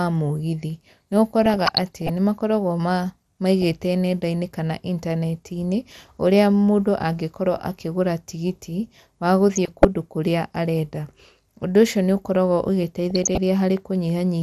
mũgithi, nĩũkoraga atĩ nĩ makoragwo maigĩte nenda-inĩ kana intaneti-inĩ, ũrĩa mũndũ angĩkorwo akĩgũra tigiti wa gũthiĩ kũndũ kũrĩa arenda. Ũndũ ũcio nĩ ũkoragwo ũgĩteithĩrĩria harĩ kũnyihanyihia